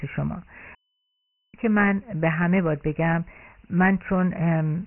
شما که من به همه باید بگم من چون